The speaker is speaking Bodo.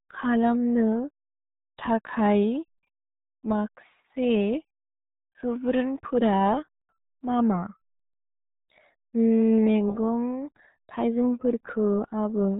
खलम्नु तकै मक्से सुबुरिन् पुर मम। मे गुन्ग् तैजुन्ग् पुर्कु अबुन्ग्